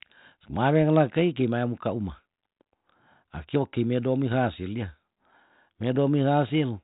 sumaweng la kei kimea muka umah aki oki medomi saas si lia medomi hasil